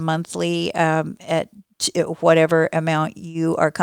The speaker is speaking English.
monthly um, at whatever amount you are